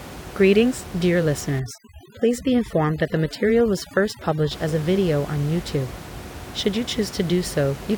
Greetings, dear listeners. Please be informed that the material was first published as a video on YouTube. Should you choose to do so, you